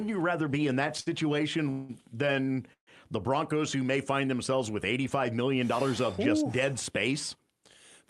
you rather be in that situation than the Broncos, who may find themselves with $85 million of just dead space?